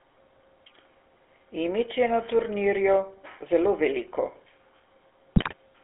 Imidž je na turnirju zelo veliko.